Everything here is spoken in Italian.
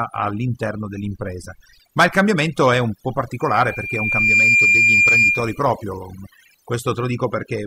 all'interno dell'impresa. Ma il cambiamento è un po' particolare perché è un cambiamento degli imprenditori proprio. Questo te lo dico perché